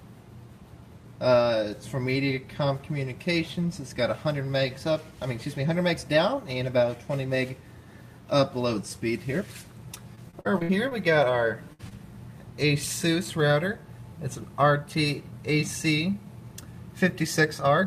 Uh, it's from Mediacom Communications. It's got 100 megs up, I mean excuse me, 100 megs down and about 20 meg upload speed here. Over here we got our ASUS router. It's an RTAC 56R